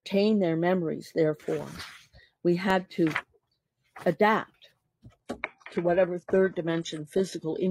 retain their memories, therefore, we had to adapt to whatever third dimension physical